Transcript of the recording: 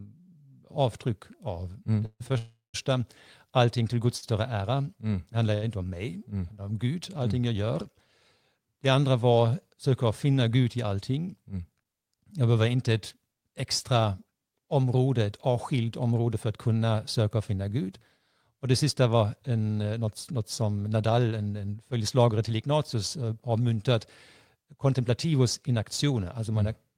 avtryck av. Mm. Det första, allting till Guds större ära. Mm. Det handlar inte om mig, mm. det handlar om Gud, allting mm. jag gör. Det andra var, söka finna Gud i allting. Mm. Jag behöver inte ett extra område, ett avskilt område för att kunna söka och finna Gud. Och det sista var en, eh, något, något som Nadal, en, en följeslagare till Ignatius, eh, har myntat contemplativus in actione, alltså man är